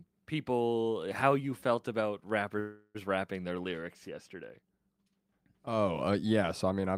people how you felt about rappers rapping their lyrics yesterday? Oh uh, yeah, so I mean I've